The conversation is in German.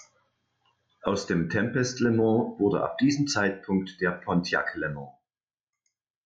Aus dem Tempest Le Mans wurde ab diesem Zeitpunkt der Pontiac Le Mans.